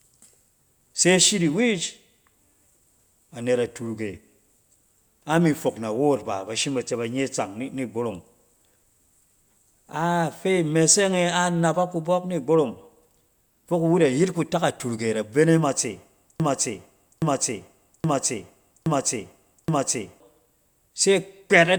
se shiriwish anet aturuk e ami fok nawoot ba, ba shim ba tsɔ ba nye itsang ni-nigborom. Arafɛ mɛsɛnge a nabak kubɔk nighborom fok iwu da yit kutak aturuk e ada bene matse se kpɛt